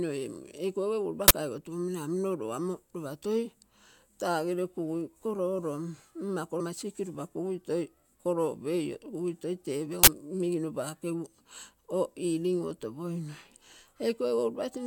ee mui, eiko go lopa kai go to po mino apomino loo omo lopa toi taagere kugui koro orom. ako logomma sick lopa kugui toi koro opeio. kugui toi tepegu, migino pakesu, helling uotopoinui, eikogo egu lopa sinot